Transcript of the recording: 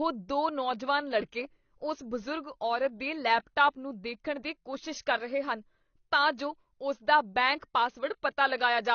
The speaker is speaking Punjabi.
ਦੋ ਨੌਜਵਾਨ ਲੜਕੇ ਉਸ ਬਜ਼ੁਰਗ ਔਰਤ ਦੇ ਲੈਪਟਾਪ ਨੂੰ ਦੇਖਣ ਦੀ ਕੋਸ਼ਿਸ਼ ਕਰ ਰਹੇ ਹਨ ਤਾਂ ਜੋ ਉਸਦਾ ਬੈਂਕ ਪਾਸਵਰਡ ਪਤਾ ਲਗਾਇਆ ਜਾ